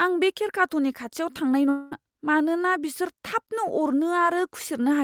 आं बे खेरखाथ'नि खाथियाव थांनाय मानोना बिसोर थाबनो अरनो आरो खुसेरनो